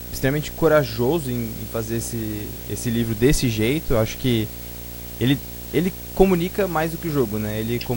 extremamente corajoso em, em fazer esse, esse livro desse jeito. Acho que ele, ele comunica mais do que o jogo, né? Ele